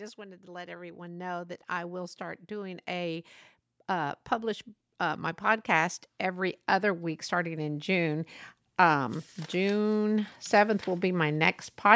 just wanted to let everyone know that I will start doing a uh, publish uh, my podcast every other week starting in June. Um, June 7th will be my next